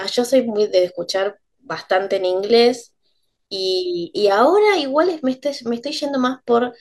ah, yo soy muy de escuchar bastante en inglés y, y ahora igual es- me estoy, me estoy yendo más por